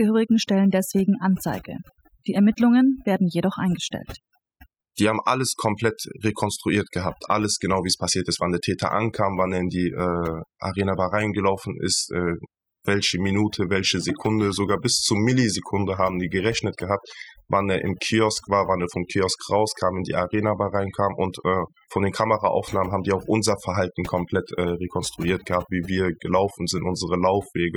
Angehörigen stellen deswegen Anzeige. Die Ermittlungen werden jedoch eingestellt. Die haben alles komplett rekonstruiert gehabt, alles genau wie es passiert ist, wann der Täter ankam, wann er in die äh, Arena Bar reingelaufen ist, äh, welche Minute, welche Sekunde, sogar bis zur Millisekunde haben die gerechnet gehabt, wann er im Kiosk war, wann er vom Kiosk rauskam, in die Arena Bar reinkam und äh, von den Kameraaufnahmen haben die auch unser Verhalten komplett äh, rekonstruiert gehabt, wie wir gelaufen sind, unsere Laufwege.